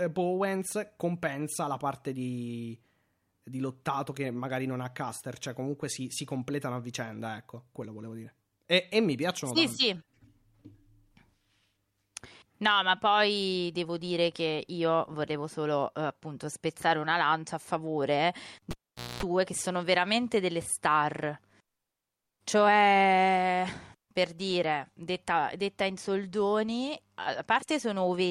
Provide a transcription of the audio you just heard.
eh Bowens compensa la parte di, di, lottato che magari non ha Caster, cioè comunque si, si completano a vicenda, ecco, quello volevo dire. E, e mi piacciono sì, tanto. Sì. No, ma poi devo dire che io volevo solo eh, appunto spezzare una lancia a favore di due che sono veramente delle star. Cioè, per dire, detta, detta in soldoni, a parte sono